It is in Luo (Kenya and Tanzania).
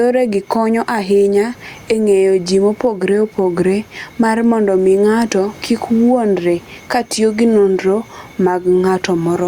yore gi konyo ahinya e ng'eyo ji mopogre opogre mar mondo mi ng'ato kik wuondre ka tiyo gi nonro mag ng'ato moro